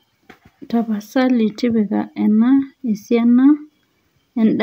tapasali tipika ena esiana